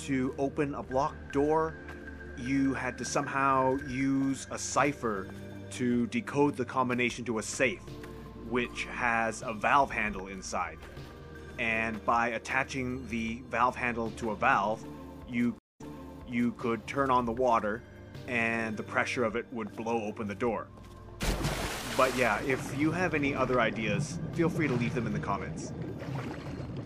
to open a blocked door, you had to somehow use a cipher to decode the combination to a safe, which has a valve handle inside. And by attaching the valve handle to a valve, you could turn on the water and the pressure of it would blow open the door. But yeah, if you have any other ideas, feel free to leave them in the comments.